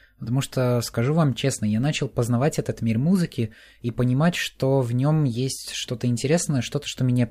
потому что, скажу вам честно, я начал познавать этот мир музыки и понимать, что в нем есть что-то интересное, что-то, что меня